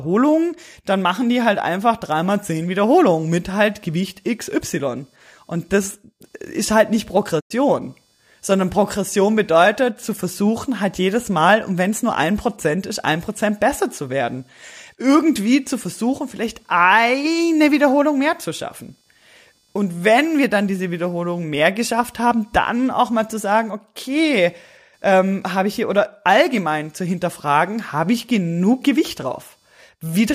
Wiederholungen, dann machen die halt einfach dreimal zehn Wiederholungen mit halt Gewicht XY. Und das ist halt nicht Progression sondern Progression bedeutet, zu versuchen, halt jedes Mal, und wenn es nur ein Prozent ist, ein Prozent besser zu werden. Irgendwie zu versuchen, vielleicht eine Wiederholung mehr zu schaffen. Und wenn wir dann diese Wiederholung mehr geschafft haben, dann auch mal zu sagen, okay, ähm, habe ich hier oder allgemein zu hinterfragen, habe ich genug Gewicht drauf? Wie